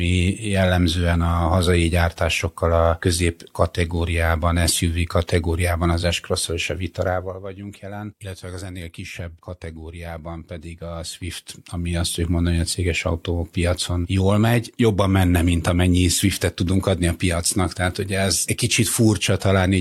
Mi jellemzően a hazai gyártásokkal a közép kategóriában, SUV kategóriában az s és a Vitarával vagyunk jelen, illetve az ennél kisebb kategóriában pedig a Swift, ami azt tudjuk mondani, hogy a céges autópiacon jól megy, jobban menne, mint amennyi Swiftet tudunk adni a piacnak, tehát ugye ez egy kicsit furcsa talán így